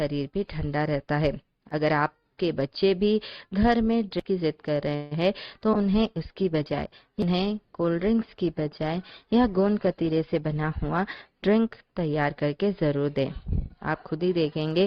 शरीर भी ठंडा रहता है अगर आप के बच्चे भी घर में ड्रिंक की जिद कर रहे हैं तो उन्हें इसकी बजाय इन्हें कोल्ड ड्रिंक्स की बजाय यह गोंद कतीरे से बना हुआ ड्रिंक तैयार करके ज़रूर दें आप खुद ही देखेंगे